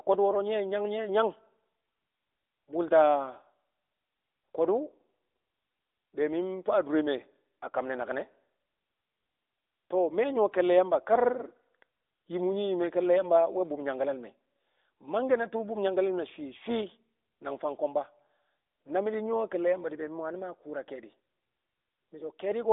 ko̱du̱ wo̱ro̱ nyi̱ yang nyi̱ yang bu̱lta ko̱du̱ be mi̱ faa dure me̱ a kam naki̱n ne̱ to̱o̱ me̱ nyu̱wo̱ ke̱lle̱ Yamba kar yim wu̱ nyi̱ yim e̱ ke̱lle̱ Yamba we̱ bu̱b nyangkale̱ le̱ me̱ mangke̱ na tu̱u̱ bu̱b nyangkale̱ le̱ me̱ swi̱swi̱ nang fang ko̱mba na mi̱ di̱ nyu̱wo̱ we̱ ke̱lle̱ Yamba di̱ be mi̱ wani̱ ma ku̱u̱ra ke̱e̱di̱ mi̱ so̱ ke̱e̱di̱ ko̱